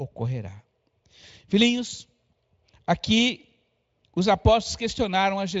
ocorrerá. Filhinhos, aqui os apóstolos questionaram a